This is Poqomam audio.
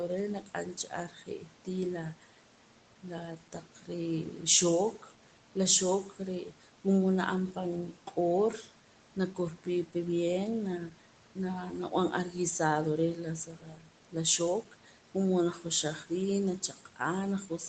reh nak'am cha ar je'tii la laa taq ree' xook la xook wula mood na'an pan q'oor nakorpii pa bien na naab'an ar guisado reh la saa xook wula mood najoxax riij nachaq'aa najosq'ii